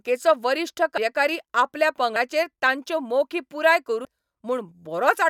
बँकेचो वरिश्ठ कार्यकारी आपल्या पंगडाचेर तांच्यो मोखी पुराय करु म्हूण बरोच